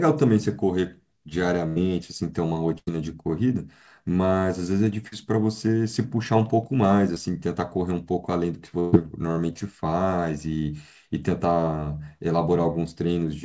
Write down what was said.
legal também você correr diariamente, assim, ter uma rotina de corrida, mas às vezes é difícil para você se puxar um pouco mais, assim, tentar correr um pouco além do que você normalmente faz e, e tentar elaborar alguns treinos